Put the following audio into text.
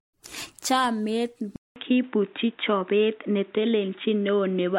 Chomiet nekibutyi chobet netelechin neo nebo